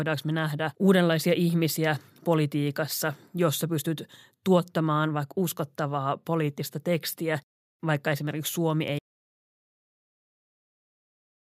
voidaanko me nähdä uudenlaisia ihmisiä politiikassa, jossa pystyt tuottamaan vaikka uskottavaa poliittista tekstiä, vaikka esimerkiksi suomi ei